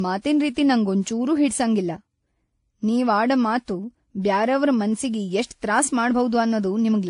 ಮಾತಿನ್‌ ರೀತಿ ನಂಗೊಂಚೂರೂ ಹಿಡ್ಸಂಗಿಲ್ಲ. ನೀವ್‌ ಆಡ ಮಾತು ಬ್ಯಾರೆಯವ್ರ್‌ ಮನಸ್ಸಿಗಿ‌ ಎಷ್ಟ್ ತ್ರಾಸ ಮಾಡಭೌದ್ ಅನ್ನದು ನಿಮ್ಗ್